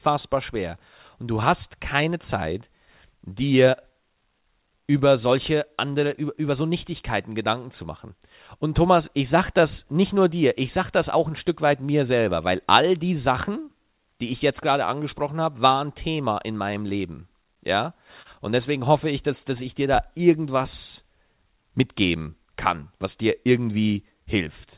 unfassbar schwer. Und du hast keine Zeit, dir über solche andere, über, über so Nichtigkeiten Gedanken zu machen. Und Thomas, ich sag das nicht nur dir, ich sag das auch ein Stück weit mir selber, weil all die Sachen, die ich jetzt gerade angesprochen habe, waren Thema in meinem Leben. Ja? Und deswegen hoffe ich, dass, dass ich dir da irgendwas mitgeben kann, was dir irgendwie hilft.